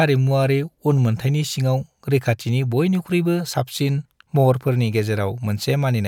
हारिमुआरि उन्मोन्थायनि सिङाव रैखाथिनि बायनिख्रुयबो साबसिन महरफोरनि गेजेराव मोनसे मानिनाय